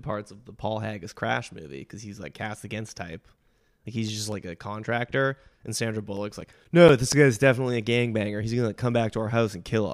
parts of the Paul Haggis Crash movie because he's like cast against type. Like he's just like a contractor, and Sandra Bullock's like, no, this guy's definitely a gangbanger. He's gonna like, come back to our house and kill